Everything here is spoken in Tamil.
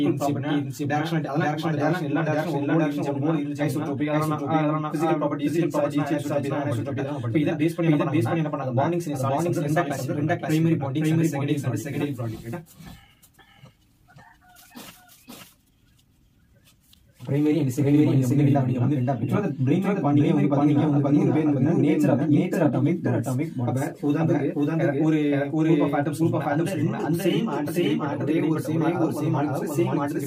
ஈக்குவல் ப்ராப்பர்ட்டி இருந்துச்சு அப்படின்னா டேரக்ஷனாலிட்டி அதெல்லாம் அந்த டேரக்ஷன் எல்லா டேரக்ஷன் ஒரு போல் இருந்துச்சு அப்படின்னா ஐசோட்ரோபி அதெல்லாம் ஃபிசிக்கல் ப்ராப்பர்ட்டி சேஞ்ச் ஆச்சுன்னா அனோசோட்ரோபி தான் படிச்சு போயிட்டேன் இப்போ இதை பேஸ் பண்ணி என்ன பண்ணாங்கன்னா அந்த பாண்டிங்ஸ் சாலிட்ஸ் வந்து ரெண்டா கிளாஸிஃபை பண்ணுறாங்க primary bondings and secondary bonding ரைட்டா பிரைமரி அண்ட் செகண்டரி பாண்டிங் அப்படின்னு ரெண்டாக பிடிக்கலாம் ஆக்சுவலாக அந்த பிரைமரி பாண்டிங்கே வந்து பார்த்தீங்கன்னா அதுக்கு இன்னொரு பேர் பார்த்தீங்கன்னா nature of the interatomic bonds அப்போ உதாரணத்துக்கு ஒரு குரூப் ஆஃப் ஆட்டம்ஸ் வச்சுக்கோங்களேன் அந்த ரெண்டு சேம் ஆட்டத்துக்கு இடைப்பட்ட ஒரே ஒரு சேம் அதாவது அந்த மாலிகுல்ஸில்